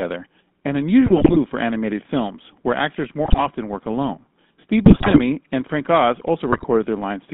together, an unusual move for animated films, where actors more often work alone. Steve Buscemi and Frank Oz also recorded their lines